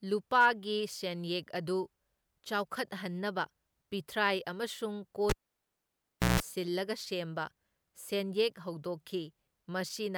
ꯂꯨꯄꯥꯒꯤ ꯁꯦꯟꯌꯦꯛ ꯑꯗꯨ ꯆꯥꯎꯈꯠꯍꯟꯅꯕ ꯄꯤꯊ꯭ꯔꯥꯏ ꯑꯃꯁꯨꯡ ꯁꯤꯜꯂꯒ ꯁꯦꯝꯕ ꯁꯦꯟꯌꯦꯛ ꯍꯧꯗꯣꯛꯈꯤ, ꯃꯁꯤꯅ